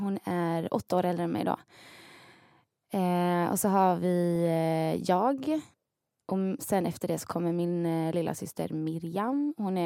Hon är åtta år äldre än mig idag. Eh, och så har vi eh, jag. Och sen efter det så kommer min eh, lilla syster Miriam. Hon